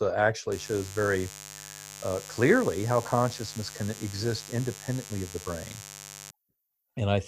uh, actually shows very uh, clearly how consciousness can exist independently of the brain. And I